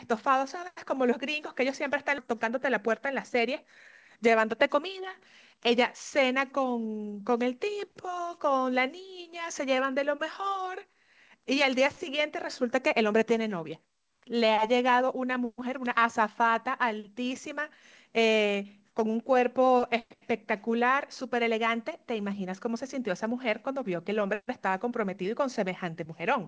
estofado, ¿sabes? Como los gringos, que ellos siempre están tocándote la puerta en las series llevándote comida. Ella cena con, con el tipo, con la niña, se llevan de lo mejor. Y al día siguiente resulta que el hombre tiene novia. Le ha llegado una mujer, una azafata altísima, eh, con un cuerpo espectacular, súper elegante. ¿Te imaginas cómo se sintió esa mujer cuando vio que el hombre estaba comprometido y con semejante mujerón?